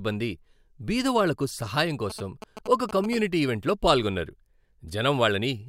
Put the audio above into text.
సిబ్బంది బీదవాళ్లకు సహాయం కోసం ఒక కమ్యూనిటీ ఈవెంట్లో పాల్గొన్నారు, జనం వాళ్ళని